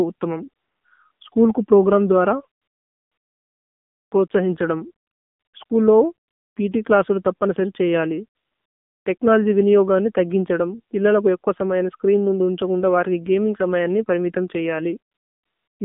ഉത്ഥമമ്। School കു programme ദ്വര പ്രോത്സഹിന് ഛദമ്। സ്ഛൂല് ലു പ്ത് ക്ലസു ലു തപന ശരി ഛയേ അനി। തേഛ്നോലോഗ്യ് വിനി യോഗ അനി തഗിന് ഛദമ്। പില്ല ലു ഏക്വ സമയമ് ന സ്ച്രീന് മോ ധുന്ഛകുന് ദ വരി ഗമിന്ഗ് സമയമ് നി പരിമിഥമ് ഛയേ അനി।